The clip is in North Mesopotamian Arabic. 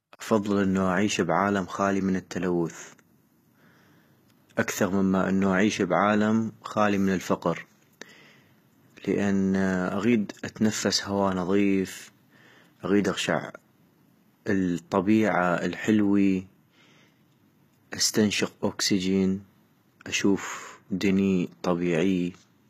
افضل انو أعيش بعالم خالي من التلوث اكثغ مما أعيش بعالم خالي من الفقر - لان اغيد اتنفس هوا نظيف اغيد اغشع طبيعة حلوي استنشق أوكسجين اشوف دني طبيعيي